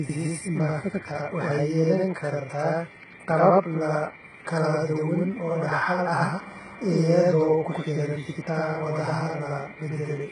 imperfecta waxay yeelan kartaa qaabab kala duwan oo dhaxal ah, iyadoo ku xiran hidda-wadaha la beddelay.